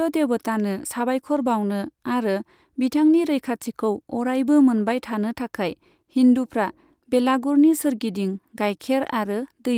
देवतानो साबायखर बावनो आरो बिथांनि रैखाथिखौ अरायबो मोनबाय थानो थाखाय हिन्दुफ्रा बेलागुरनि सोरगिदिं गाइखेर आरो